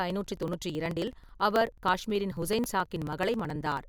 1592 இல், அவர் காஷ்மீரின் ஹுசைன் சாக்கின் மகளை மணந்தார்.